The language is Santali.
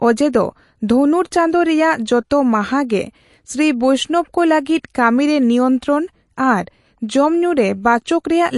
ᱚᱡᱮ ᱫᱚ ᱫᱷᱚᱱᱩᱨ ᱪᱟᱸᱫᱳ ᱨᱮᱭᱟᱜ ᱡᱚᱛᱚ ᱢᱟᱦᱟ ᱜᱮ ᱥᱨᱤ ᱵᱳᱭᱥᱱᱚᱵᱽ ᱠᱚ ᱞᱟᱹᱜᱤᱫ ᱠᱟᱹᱢᱤ ᱨᱮ ᱱᱤᱭᱚᱱᱛᱨᱚᱱ ᱟᱨ ᱡᱚᱢ ᱧᱩ ᱨᱮ ᱵᱟᱪᱚᱠ ᱨᱮᱭᱟᱜ